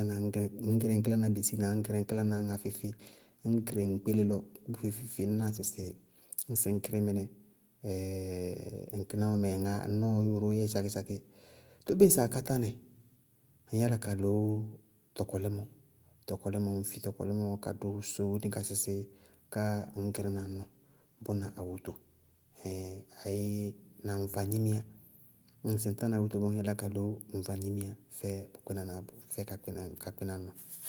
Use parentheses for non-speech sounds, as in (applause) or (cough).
na ŋ kílanà bisína ŋñ gɩrína ŋ kílanà ma feé- feé, ññ gɩrɩ ŋŋkpéle lɔ bʋ feé- feé, ŋñ ná sɩsɩ ñŋ gɩrí mɩnɛ (hesitation) ŋ kílanà mɛ ŋaá ŋ nɔɔ róó yɛ sákísákí. Bíɩ ŋsɩ aká tá nɩ? Ŋñ yála ka loó tɔkɔlɩmɔ. Tɔkɔlímɔ ŋñ fi tɔkɔlɩmɔ ka dʋ sóóni ka sísí bʋká ŋñ gɩrí na ŋ nɔɔ bʋna awúto ɛɛŋ ayéé na ŋ vagnimiyá, ñŋ sɩ ŋ tána awúto bɔɔ, ŋñ yála ka loó ŋ vagnimiyá fɛ ŋ kílanà ka kpɩná nɔɔ.